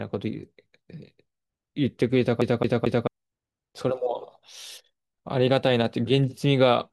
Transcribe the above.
なこと言う言ってくれたかそれも、ありがたいなって、現実味が